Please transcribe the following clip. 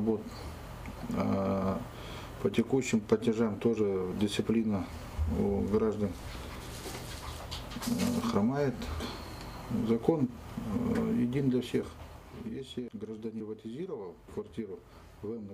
работ. А по текущим платежам тоже дисциплина у граждан хромает. Закон э, един для всех. Если гражданин приватизировал квартиру в